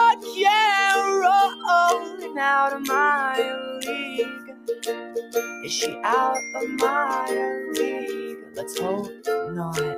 yeah rolling out of my league. Is she out of my